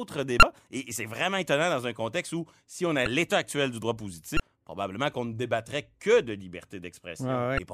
débats, et c'est vraiment étonnant dans un contexte où, si on allait l'état actuel du droit positif, probablement qu'on ne débattrait que de liberté d'expression ah et